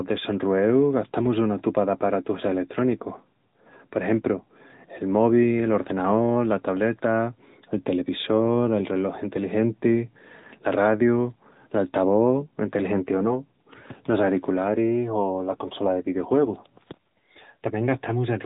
de sonrueu gastamus una tupa d'aparatus eletrónicus. Por exempru, el mobi, l'ordenaol, la tableta, el televisol, el relós enteligenti, l'arradiu, l'altavós (enteligenti o no), los aricularis o la consola de vidiujuegus. Tamién gastamus